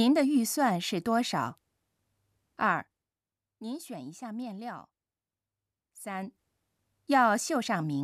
您的预算是多少？二，您选一下面料。三，要绣上名